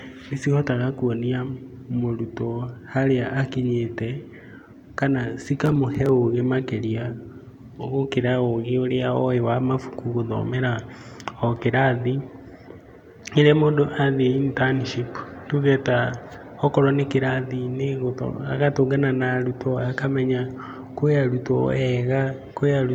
nĩ cihotaga kuonia mũrutwo harĩa akinyĩte, kana cikamũhe ũgĩ makĩria gũkĩra ũgĩ ũrĩa owĩ wa mabuku gũthomera o kĩrathi. Rĩrĩa mũndũ athiĩ internship, tuge ta okorwo nĩ kĩrathi-inĩ agatũngana na arutwo akamenya kwĩ arutwo ega, kwĩ